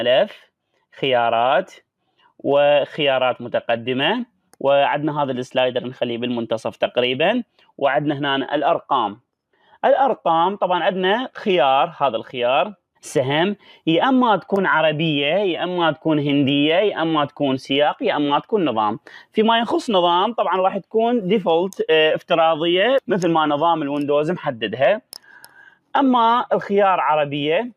ملف خيارات وخيارات متقدمه وعندنا هذا السلايدر نخليه بالمنتصف تقريبا وعندنا هنا الارقام الارقام طبعا عندنا خيار هذا الخيار سهم يا اما تكون عربيه يا اما تكون هنديه يا اما تكون سياق يا اما تكون نظام فيما يخص نظام طبعا راح تكون ديفولت اه افتراضيه مثل ما نظام الويندوز محددها اما الخيار عربيه